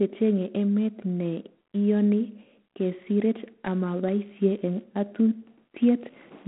ke chenge emet ne iyoni ke sirech ama baisye ng' atutiet